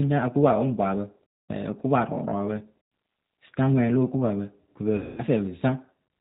nya okoparɔɔrɔɔɛ pɨŋ nya okopa pʊŋpwapǝ okoparɔɔrɔɔpǝ. sɩkaŋwɛɛ lo okopapǝ kɨ pǝ fɛɛ pɨ za